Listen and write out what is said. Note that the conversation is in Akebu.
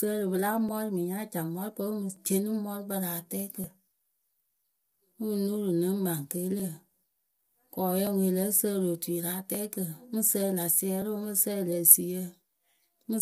sǝǝrɨ pɨ la amɔɔrʊi mɨŋ yáa caŋ mɔɔrʊkpǝ pɨ ŋ ceeni mɔɔrʊkpǝ rɨ atɛɛkǝ. Pɨ ŋ mɨ nuuru nɨ maŋkelǝ. Kɔɔyǝ ŋwe lǝ́ǝ sǝǝrɨ otuyǝ rɨ atɛɛkǝ ŋ mɨ sǝǝrɨ la siɛrɩwǝ, mɨ sǝǝrɨ le esiyǝ, mɨ